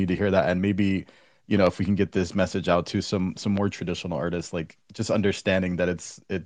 need to hear that. And maybe you know if we can get this message out to some some more traditional artists, like just understanding that it's